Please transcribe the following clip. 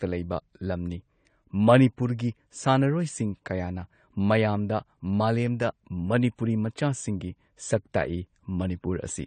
ꯂꯩꯕ ꯂꯝꯅꯤ ꯃꯅꯤꯄꯨꯔꯒꯤ ꯁꯥꯟꯅꯔꯣꯏꯁꯤꯡ ꯀꯌꯥꯅ ꯃꯌꯥꯝꯗ ꯃꯥꯂꯦꯝꯗ ꯃꯅꯤꯄꯨꯔꯤ ꯃꯆꯥꯁꯤꯡꯒꯤ ꯁꯛ ꯇꯥꯛꯏ ꯃꯅꯤꯄꯨꯔ ꯑꯁꯤ꯫